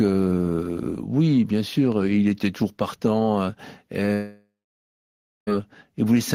oui, bien sûr, il était toujours partant. il il voulait